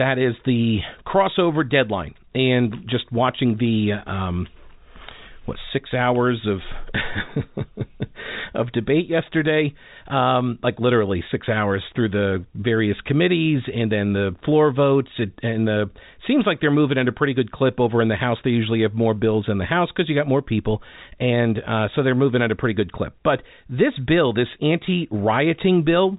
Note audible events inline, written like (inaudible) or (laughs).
that is the crossover deadline and just watching the um, what six hours of (laughs) of debate yesterday, um, like literally six hours through the various committees and then the floor votes. It, and the seems like they're moving at a pretty good clip over in the House. They usually have more bills in the House because you got more people, and uh, so they're moving at a pretty good clip. But this bill, this anti-rioting bill,